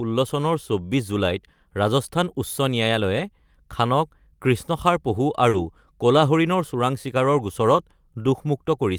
চনৰ ২৪ জুলাইত ৰাজস্থান উচ্চ ন্যায়ালয়ে খানক কৃষ্ণসাৰ পহু আৰু ক'লা হৰিণৰ চোৰাং চিকাৰৰ গোচৰত দোষমুক্ত